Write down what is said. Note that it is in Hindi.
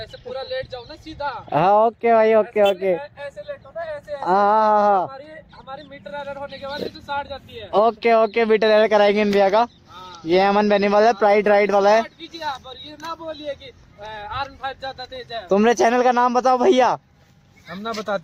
ऐसे पूरा लेट जाओ ना सीधा हाँ ओके भाई ओके ऐसे ओके ऐसे लेट हो ना ऐसे हाँ, हाँ, हाँ, हाँ हमारी हमारी मीटर एरर होने के बाद तो साठ जाती है ओके ओके मीटर एरर कराएंगे इन का ये अमन बहनी वाला है प्राइड राइड वाला है तुमने चैनल का नाम बताओ भैया हम ना बताते